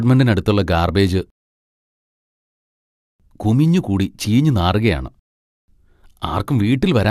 അപ്പാർട്ട്മെന്റിന് അടുത്തുള്ള ഗാർബേജ് കുമിഞ്ഞ് കൂടി ചീഞ്ഞ് നാറുകയാണ്. ആർക്കും വീട്ടിൽ വരാൻ